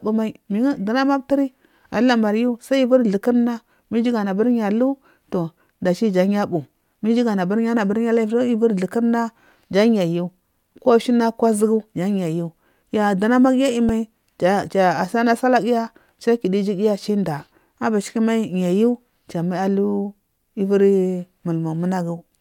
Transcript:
gabumai mingu dunama aturi alulaumaryu sai thukuma ma iju ganu aburi ya abu toh jan yu abu ma iju ganu aburi yu alibirithukuma jan yayu koshna kozugu janyayu ma dunama giya ayimal cha salana salaya giya ki kidu iju giya kida abashikumai yayu cha mallu mulimu munagu